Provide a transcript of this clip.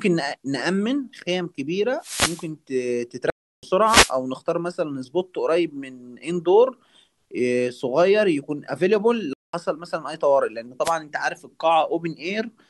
نأ- نأمن خيم كبيرة ممكن ت- تتركب بسرعة او نختار مثلا سبوت قريب من اندور إيه، صغير يكون افيلبل لو حصل مثلا اي طوارئ لان طبعا انت عارف القاعه اوبن اير